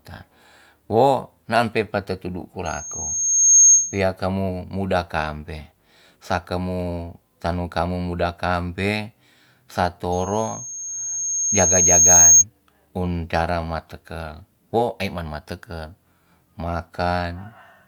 wo naan pe patatedu kurako wea kamu muda kampe sake mu tanu kamu muda kampe sa toro jaga jagan um cara matekel wo ai man matekel makan